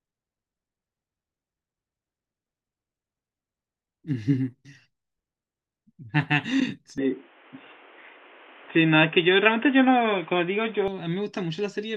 Sí. Sí, no, es que yo realmente yo no, como digo, yo a mí me gusta mucho la serie,